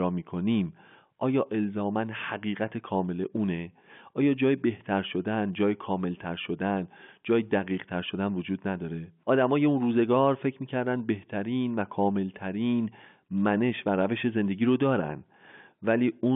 میکنیم آیا الزاما حقیقت کامل اونه؟ آیا جای بهتر شدن، جای کاملتر شدن، جای دقیق تر شدن وجود نداره؟ آدمای اون روزگار فکر میکردن بهترین و کاملترین منش و روش زندگی رو دارن ولی اون